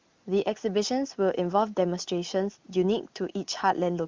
the exhibitions will involve demonstrations unique to each heartland